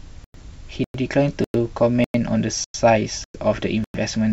he declined to comment on the size of the investment